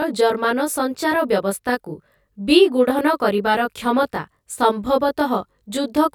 German ସଞ୍ଚାରବ୍ୟବସ୍ଥାକୁ ବିଗୂଢ଼ନ କରିବାର କ୍ଷମତା ସମ୍ଭବତଃ ଯୁଦ୍ଧକୁ